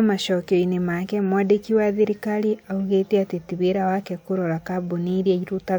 macokio-inĩ make, mwandĩki wa thirikari oigire atĩ ti wĩra wake kũrora kambũni iria irutaga